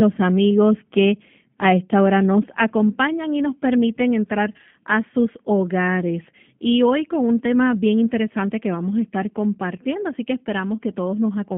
los amigos que a esta hora nos acompañan y nos permiten entrar a sus hogares y hoy con un tema bien interesante que vamos a estar compartiendo, así que esperamos que todos nos